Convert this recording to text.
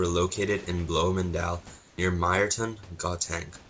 were located in Bloemendal near Meyerton, Gauteng.